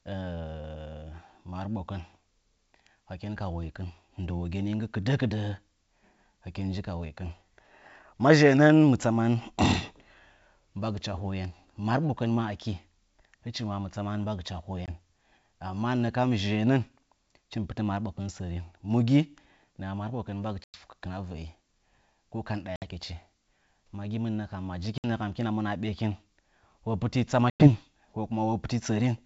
mərɨɓokən hɨkɨn kə wəɨkɨn, ndəwogɨnɨ nggɨ kɨdəkɨdə hə hɨkɨn kə woɨkɨn, mə zhəənən hɨm tsəmən mɓəgɨchə hoyen, mərɨɓo kən məə əkɨ, hɨchɨməə mɨ tsəmən mɓəgɨcho hoyen, əmmənəkəm zhəənən hɨchɨ mɨ pɨtə mərɓokən sərɨ mugɨ ndəmə mərɨɓokən mɓəgɨchə dzɨtonə vəɨ ko kə ndɨdə yəkechɨ, məgɨmon nəkəm mə jɨkɨn hɨkɨnə monə ə ɓekɨn tsəmə ko kumə sərɨm.